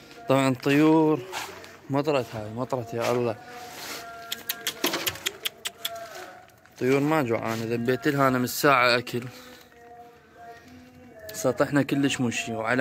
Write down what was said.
طبعا الطيور مطرت هاي مطرت يا الله الطيور ما جوعانة ذبيت لها انا من الساعة اكل سطحنا كلش مشي وعلانة